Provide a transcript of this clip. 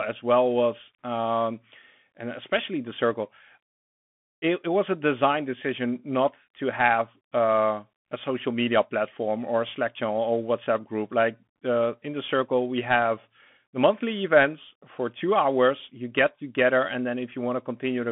as well was, um, and especially the circle, it, it, was a design decision not to have uh, a social media platform or a Slack channel or WhatsApp group. Like uh, in the circle, we have the monthly events for two hours. You get together, and then if you want to continue the